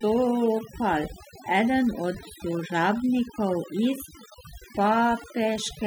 prestopal eden od služabnikov iz papeške